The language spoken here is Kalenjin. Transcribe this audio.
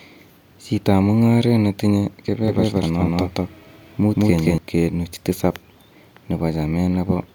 chitab mung'aret noton ne tinye kebeberta noton 5.7 nebo chamet nebo